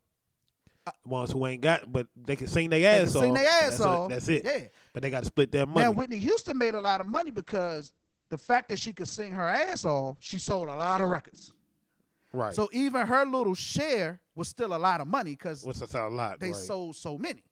ones who ain't got, but they can sing their ass off. Sing their ass that's off. A, that's it. Yeah. But they got to split their money. Now Whitney Houston made a lot of money because the fact that she could sing her ass off, she sold a lot of records. Right. So even her little share was still a lot of money because what's a lot. They right. sold so many.